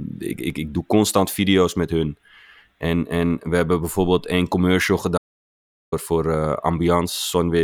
Ik, ik, ik doe constant video's met hun. En, en we hebben bijvoorbeeld één commercial gedaan voor eh, Ambiance Zonwering.